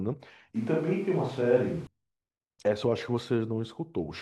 E também tem uma série, essa eu acho que você não escutou,